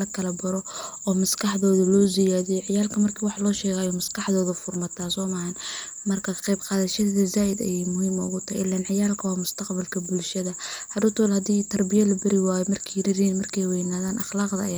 lakala baro oo maskaxdoda loo siyadiyo, ciyaalka markii wax loo sheego ayay maskaxdooda fur mataa soma aha, marka ka qeb qadashada zaaid ayay muhiim ugu tahay ilen ciyaalka waa mustaqbalka bulshada hadhow tolo hadii tarbiya labari wayo markay yaryar yihiin markay weynaadan aqlaqda aya